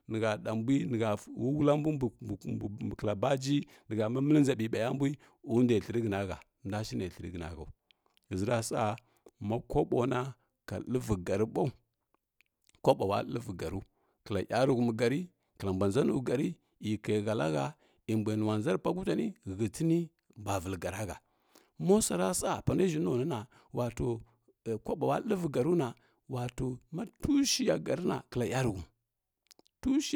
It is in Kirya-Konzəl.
Nəhə ɗa mbui nihə wula mbui mbi kla baji nihə miməli nʒa ɓiɓaya mbui wunday thərihəna hə nduashine thənri həna hau ghəʒirasa mako bona ka ləvi gari bau kobowa ləvi guris kla yarutumi gəri klambua nʒanu gəri e kaihə lahə e mbui nuwa nʒa re riwa kutani hətini mbua vəli garo hə masurasa pana ʒhəninonuna wato kokowa ləvi garuna wato ma tushiya garina kla yaruhumi tushiya